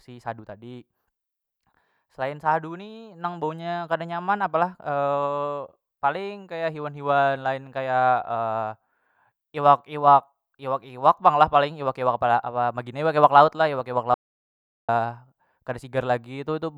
si sadu tadi. Selain sadu ni nang bau nya kada nyaman apa lah paling kaya hiwan- hiwan lain kaya iwak- iwak iwak pang lah paling iwak- iwak kepala apa makinnya iwak- iwak laut lah iwak- iwak laut sudah kada sigar lagi tu itu